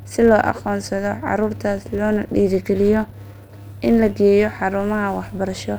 si loo aqoonsado carruurtaas loona dhiirrigeliyo in la geeyo xarumaha waxbarasho.